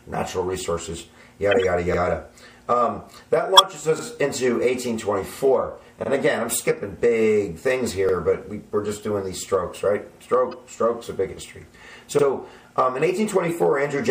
natural resources, yada, yada, yada. Um, that launches us into 1824. And again, I'm skipping big things here, but we, are just doing these strokes, right? Stroke, strokes of big history. So um, in 1824, Andrew